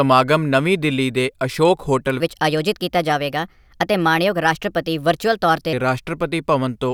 ਸਮਾਗਮ ਨਵੀਂ ਦਿੱਲੀ ਦੇ ਅਸ਼ੋਕ ਹੋਟਲ ਵਿਚ ਆਯੋਜਿਤ ਕੀਤਾ ਜਾਵੇਗਾ ਅਤੇ ਮਾਣਯੋਗ ਰਾਸ਼ਟਰਪਤੀ ਵਰਚੁਅਲ ਤੌਰ ਤੇ ਰਾਸ਼ਟਰਪਤੀ ਭਵਨ ਤੋਂ